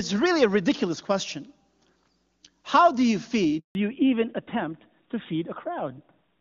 which is really a ridiculous question. How do you feed? Do you even attempt to feed a crowd?